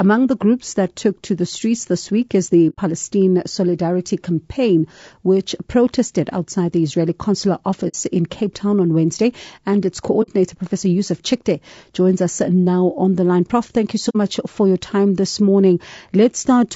Among the groups that took to the streets this week is the Palestine Solidarity Campaign, which protested outside the Israeli consulate consular office in Cape Town on Wednesday, and its coordinator, Professor Usuf Chikte, joins us now on the line. Prof, thank you so much for your time this morning. Let's start